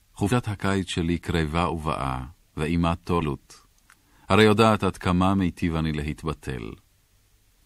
חופשת הקיץ שלי קרבה ובאה, ועימה תור העצלות. הרי יודעת עד כמה מיטיב אני להתבטל.